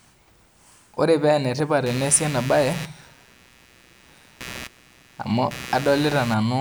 Ore penetipat teneasu enabae amu adolta nanu